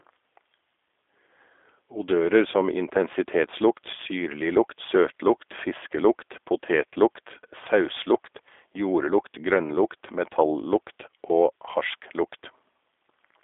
Odører som intensitetslukt, syrliglukt, søtlukt, fiskelukt, potetlukt, sauslukt, jordlukt, grønnlukt, metallukt og harsklukt.